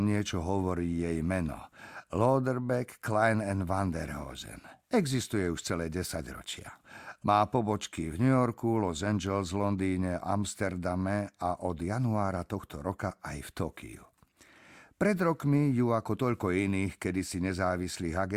niečo hovorí jej meno. Loderbeck, Klein and Vanderhosen. Existuje už celé 10 ročia. Má pobočky v New Yorku, Los Angeles, Londýne, Amsterdame a od januára tohto roka aj v Tokiu. Pred rokmi ju ako toľko iných kedysi nezávislých